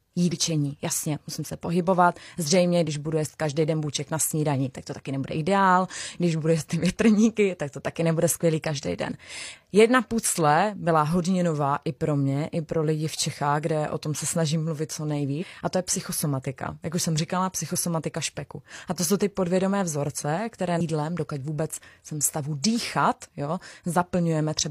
Jídlo, cvičení. Jasně, musím se pohybovat. Zřejmě, když budu jíst každý den bůček na snídaní, tak to taky nebude ideál. Když budu jíst ty větrníky, tak to taky nebude skvělý každý den. Jedna pucle byla hodně nová i pro mě, i pro lidi v Čechách, kde o tom se snažím mluvit co nejvíc, a to je psychosomatika. Jak už jsem říkala, psychosomatika špeku. A to jsou ty podvědomé vzorce, které jídlem, dokud vůbec jsem stavu dýchat, jo? zaplňujeme třeba